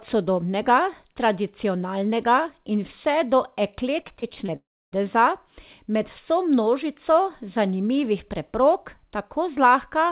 sodobnega, tradicionalnega in vse do eklektičnega videza, med vso množico zanimivih preprog tako zlahka